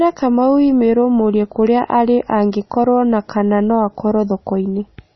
Kamau i-mīrū ũmũũrie kũria arĩ angĩkorũo na kana no akorũo thoko-inĩ